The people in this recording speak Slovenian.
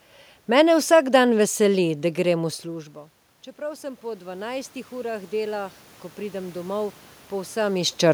Mene vsak dan veseli, da grem v službo, čeprav sem po dvanajstih urah dela, ko pridem domov, povsem